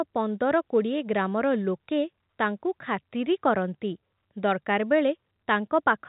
ପନ୍ଦର କୋଡ଼ିଏ ଗ୍ରାମର ଲୋକେ, ତାଙ୍କୁ ଖାତିରି କରନ୍ତି, ଦରକାର୍ ବେଳେ, ତାଙ୍କ ପାଖରେ